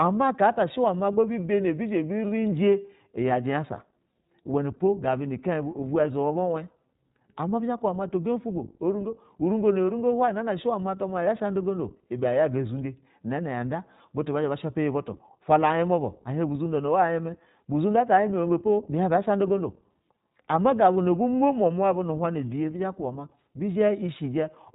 aka ata abi bani abu rage yaji yasa uhlanapo ubazubu a sha buwe am atwa gabi ufogo howa amigo unningo ata gambit hawi azha sha a ada ugudo iba ya wani uzumda nana yada butu ba shapa nab utu falla ayimi ba a hin bu zunilo na o ayimi zunda ata ayimi bu uwe ibe pobi hin bu zha shi ba da ugumdu o, ama gab u na bamo umoma bu nu uhana biya bizha khiji